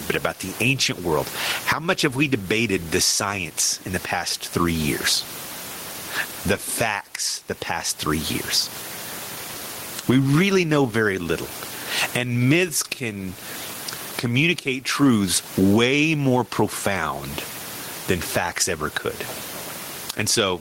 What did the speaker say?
but about the ancient world. How much have we debated the science in the past three years? The facts the past three years? We really know very little. And myths can communicate truths way more profound than facts ever could. And so,